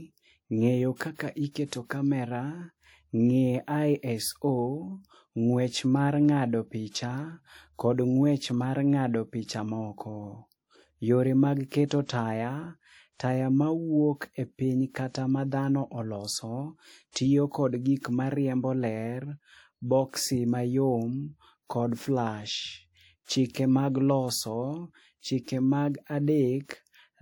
,ngeyo kaka iketo camera, ngeyo ISO, ngwech mar ngado picha kod ngwech mar ngado picha moko. Yore mag keto taya, taya mawuok e piny kata ma dhano oloso tiyo kod gik mariembo ler, boksi mayom kod flash. Chike mag loso, chike mag adek,